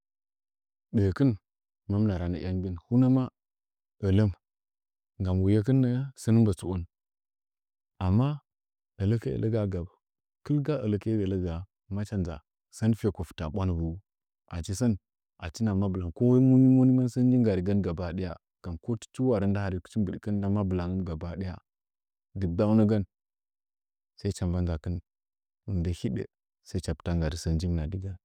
dəkin mamina rana yammgbɨn, hunə maa wule wuyekin nəə sən mbətsuon, amma ələkɨə ələgaa tundaa ələkɨə ələgaa macha nʒa sən fəko fɨtə a ɓwandinəgu achi sən achi ma mabilangə ko mun nji nggarigən, gaba daya, nggam ko munu ichi worən nda mabitangən gabadaya dɨgbaarnəgən mɨndə sau hicha pita nggarigən sə njimirn’adɨgən